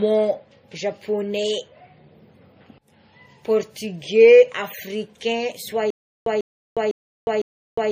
japoné portigé, afrikain, swahily,